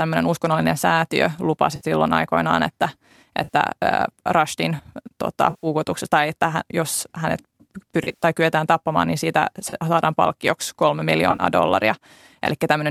tämmöinen uskonnollinen säätiö lupasi silloin aikoinaan, että – että Rashdin tota, puukotuksesta, tai että hän, jos hänet pyri, tai kyetään tappamaan, niin siitä saadaan palkkioksi kolme miljoonaa dollaria. Eli tämmöinen